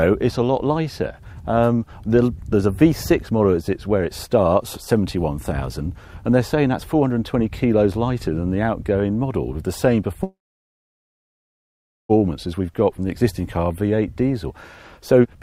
it's a lot lighter. Um, the, there's a V6 model it's where it starts, 71,000, and they're saying that's 420 kilos lighter than the outgoing model with the same performance as we've got from the existing car V8 diesel. So